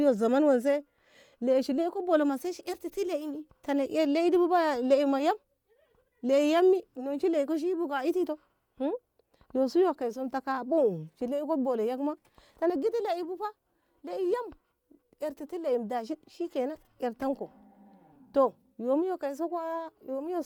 lo zaman wanshe leishi ko shi ballau ma sai shi yartiti lai ma tana laidibo baya lai yam nonshi laikoshiba ka itito yusu gunta kabu shi laishe ballau yak matana gidi laibu ba lai yum ertiti lai shikenan ertanko dashi to yu muye kasu kuwa yumiye